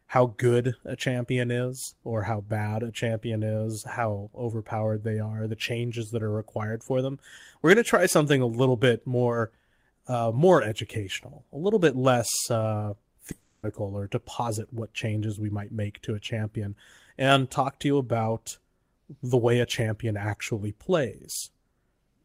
how good a champion is or how bad a champion is how overpowered they are the changes that are required for them we're going to try something a little bit more uh, more educational a little bit less uh, theoretical or deposit what changes we might make to a champion and talk to you about the way a champion actually plays.